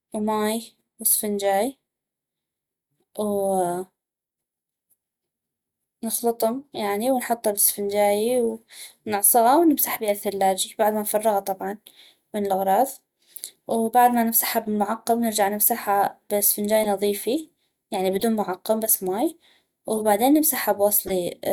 وماي واسفنجاي ونخلطم يعني ونحط السفنجاي ونعصغا ونمسح بيها الثلاجي بعد ما نفرغها طبعاً من الغراض وبعد ما نمسحها بالمقم نرجع نمسحا بسفنجاي نظيفي يعني بدون معقم بس ماي وبعدين نمسحها بوصلي